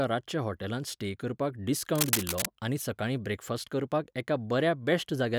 रातचे हॉटेलांत स्टे करपाक डिस्कावण्ट दिल्लो आनी सकाळीं ब्रेकफास्ट करपाक एका बऱ्या बॅश्ट जाग्यार